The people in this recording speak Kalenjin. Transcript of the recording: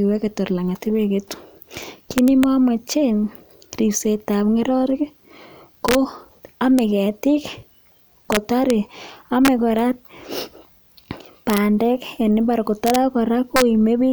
iwege tor lang'at ibegetu. Kit ne momochen ribsetab ng'ororek ii ko ome ketik kotore, ome kora bandek en mbar kotore ak kora koime bik